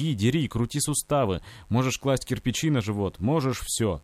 дери, крути суставы. Можешь класть кирпичи на живот, можешь все.